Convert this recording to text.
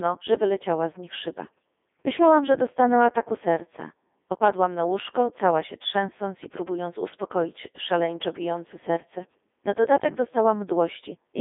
że wyleciała z nich szyba. Myślałam, że dostanę ataku serca. Opadłam na łóżko, cała się trzęsąc i próbując uspokoić szaleńczo bijące serce. Na dodatek dostałam mdłości i